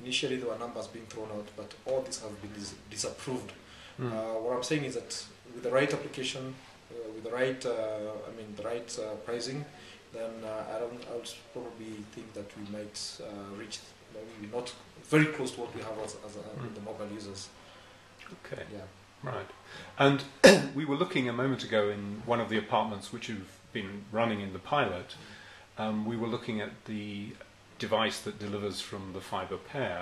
Initially, there were numbers being thrown out, but all these have been dis disapproved. Mm. Uh, what I'm saying is that with the right application, with the right, uh, I mean, the right uh, pricing, then uh, I don't, I would probably think that we might reach maybe not very close to what we have as, as mm. the mobile users. Okay. Yeah. Right. And we were looking a moment ago in one of the apartments which you've been running in the pilot. Um, we were looking at the device that delivers from the fiber pair.